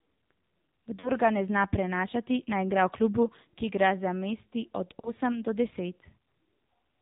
Kdor ga ne zna prenašati, naj igra v klubu, ki igra za mesti od osem do deset.